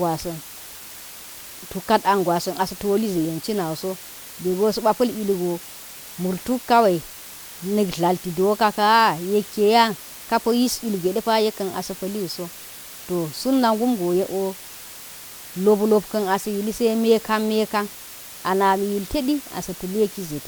kan angwasin asa toli zhe man cina wiso nigo sa̱ ba̱ pa iligo murtuk kawai, na̱k tlal ti doka kawai, na̱k tlal ti doka ka ah yek ke ah kapo yis ilgwe depaawo yeka̱n a sa̱ pa̱ li wuso, to sut na gum go yek wo lop lop kan as yili sai mekan mekan anami yitedi asa̱ ta̱ leki zeh